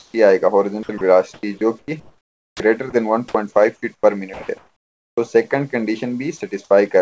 आएगा horizontal velocity जो कि greater than 1.5 feet per minute है तो सेकंड कंडीशन भी सेटिस्फाई कर